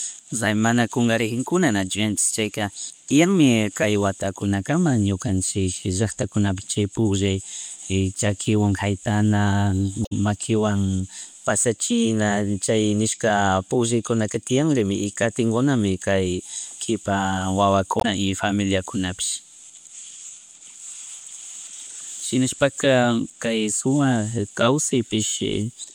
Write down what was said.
mana kungarinkuna nachkanchik chayka tiyanmi kay watankunakama ñukanchik llacktakunapi chay pugllay y chakiwan jaitana, maquiwan pasachina chay nishka pugllaykunaka tiyanrimi y catinguna kay kipa wawakuna y familiakunapish. Shinashpaka kay sumak kawsahypish